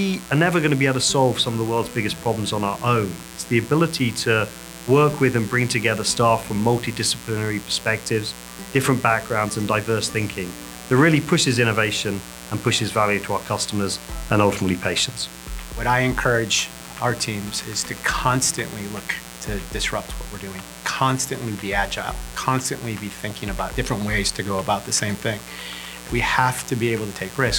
are never going to be able to solve some of the world's biggest problems on our own. It's the ability to work with and bring together staff from multidisciplinary perspectives, different backgrounds, and diverse thinking that really pushes innovation and pushes value to our customers and ultimately patients. What I encourage our teams is to constantly look to disrupt what we're doing, constantly be agile, constantly be thinking about different ways to go about the same thing. We have to be able to take